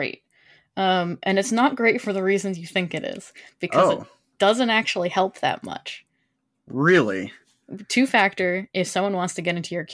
um, and it's not great for the reasons you think it is because oh. it doesn't actually help that much. Really? Two factor, if someone wants to get into your